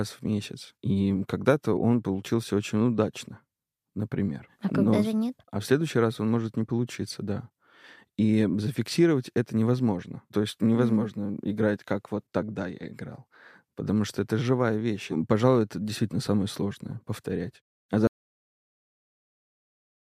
раз в месяц, и когда-то он получился очень удачно, например. А когда Но... же нет? А в следующий раз он может не получиться, да. И зафиксировать это невозможно. То есть невозможно mm-hmm. играть, как вот тогда я играл. Потому что это живая вещь. Пожалуй, это действительно самое сложное — повторять. А за